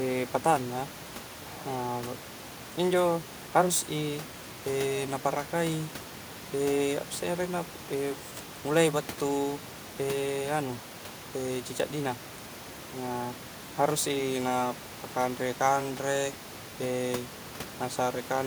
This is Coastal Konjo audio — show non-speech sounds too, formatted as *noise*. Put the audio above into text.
patanna *hesitation* injo harus i *hesitation* na parakai *hesitation* apasse arenna mulai battu *hesitation* anu *hesitation* caddi-caddina na harus i na pakanre-kanre *hesitation* n sare kanre